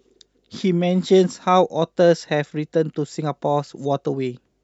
he mentions how otters have returned to Singapore's waterways